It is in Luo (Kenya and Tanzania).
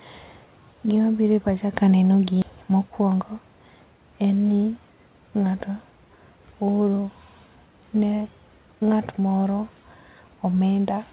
Gimabiro e pacha kaneno gini ,mokwongo en ni ng'ato ooro ne ng'at moro omenda